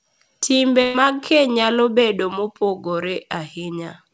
Timbe mag keny nyalo bedo mopogore ahinya,